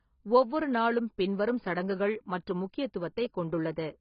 ஒவ்வொரு நாளும் பின்வரும் சடங்குகள் மற்றும் முக்கியத்துவத்தை கொண்டுள்ளது: